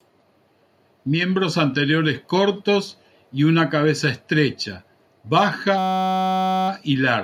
Miembros anteriores cortos y una cabeza estrecha, baja y